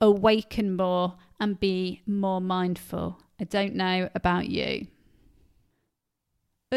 awaken more and be more mindful. I don't know about you. But